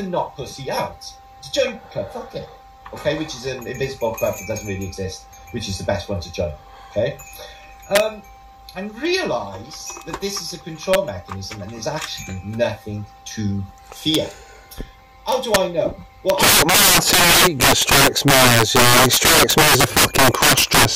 not pussy out. To join club, fuck it. Okay, which is an invisible club that doesn't really exist, which is the best one to join. Okay? Um, and realize that this is a control mechanism and there's actually nothing to fear. How do I know? Well, do you know what Martin Lietke strikes me as? Yeah, he strikes me as a fucking cross